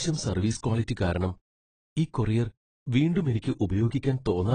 Service quality കാരണം ഈ courier വീണ്ടും എനിക്ക് ഉപയോഗിക്കാൻ തോന്നാറില്ല.